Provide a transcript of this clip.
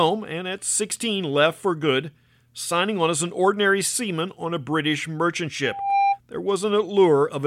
home, and at 16 left for good signing on as an ordinary seaman on a British merchant ship. There was an allure of